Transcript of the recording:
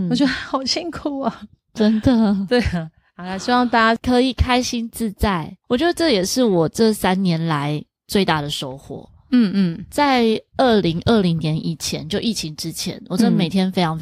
我觉得好辛苦啊，真的。对，好了，希望大家可以开心自在。我觉得这也是我这三年来最大的收获。嗯嗯，在二零二零年以前，就疫情之前，我真的每天非常非